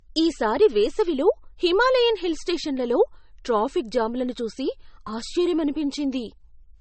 ఈ సారి వేసవిలో హిమాలయన్ హిల్ స్టేషన్లలో ట్రాఫిక్ జామ్లను చూసి ఆశ్చర్యమనిపించింది.